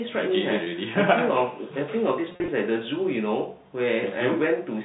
strike me right I think of I think of this place right the zoo you know where I went to